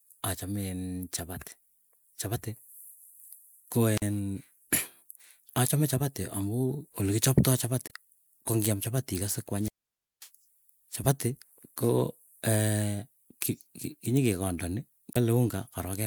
achame iin chapati, chapati koin achame chapati amuu olekichoptoi chapati kongiam chapati ikose kwany. Chapati koo kinyikekandani kyale unga korok